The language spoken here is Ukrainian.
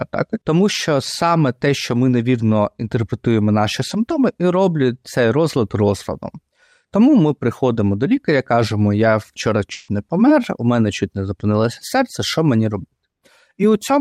атаки, тому що саме те, що ми невірно інтерпретуємо наші симптоми, і роблять цей розлад розладом. Тому ми приходимо до лікаря, кажемо, я вчора чуть не помер, у мене чуть не зупинилося серце, що мені робити? І у цьому